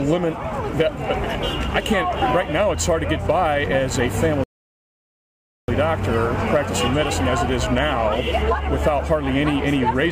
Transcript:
limit that I can't right now. It's hard to get by as a family doctor practicing medicine as it is now, without hardly any any raises